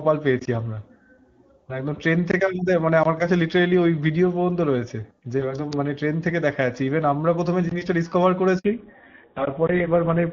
কপাল পেয়েছি আমরা একদম ট্রেন থেকে আমাদের মানে আমার কাছে লিটারেলি ওই ভিডিও পর্যন্ত রয়েছে যে একদম মানে ট্রেন থেকে দেখা যাচ্ছে ইভেন আমরা প্রথমে জিনিসটা ডিসকভার করেছি তারপরে এবার মানে